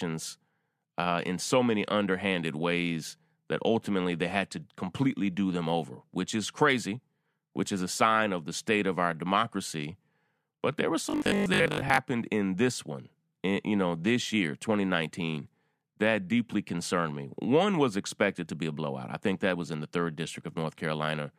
elections uh, in so many underhanded ways that ultimately they had to completely do them over, which is crazy, which is a sign of the state of our democracy. But there were some things there that happened in this one you know, this year, 2019, that deeply concerned me. One was expected to be a blowout. I think that was in the third district of North Carolina.